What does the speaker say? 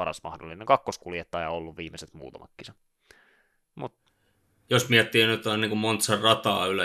paras mahdollinen kakkoskuljettaja ollut viimeiset muutamat kisa. Mut. Jos miettii nyt on niin Montsan rataa